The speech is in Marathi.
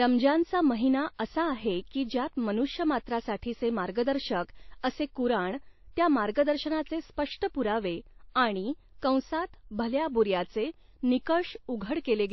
रमजानचा महिना असा आहे की ज्यात, मनुष्यमात्रासाठीचे मार्गदर्शक असे कुराण, त्या मार्गदर्शनाचे स्पष्ट पुरावे आणि कंसात भल्याबुऱ्याचे निकष उघड केले